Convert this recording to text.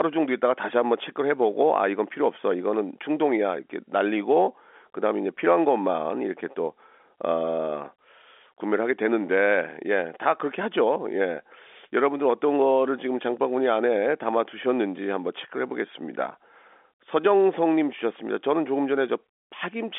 하루 정도 있다가 다시 한번 체크를 해보고 아 이건 필요 없어 이거는 충동이야 이렇게 날리고 그 다음에 이제 필요한 것만 이렇게 또 어, 구매를 하게 되는데 예다 그렇게 하죠 예 여러분들 어떤 거를 지금 장바구니 안에 담아두셨는지 한번 체크를 해보겠습니다 서정성님 주셨습니다 저는 조금 전에 저 파김치가